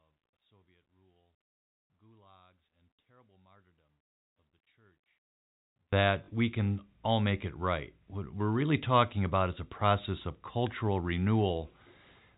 of Soviet rule, gulags and terrible martyrdom of the church, that we can all make it right. What we're really talking about is a process of cultural renewal